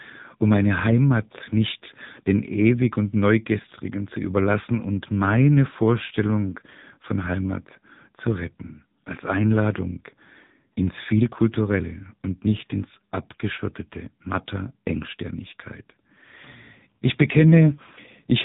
um meine Heimat nicht den ewig und neugestrigen zu überlassen und meine Vorstellung von Heimat zu retten, als Einladung ins Vielkulturelle und nicht ins abgeschottete matter Engsternigkeit. Ich bekenne, ich